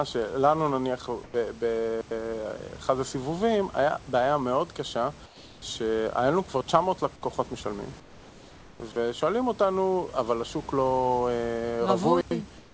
שלנו נניח באחד הסיבובים היה בעיה מאוד קשה שהיה לנו כבר 900 לקוחות משלמים ושואלים אותנו אבל השוק לא אה, רווי, רווי